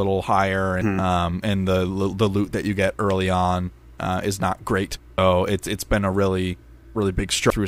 little higher, and mm-hmm. um, and the the loot that you get early on uh, is not great. So it's it's been a really really big struggle through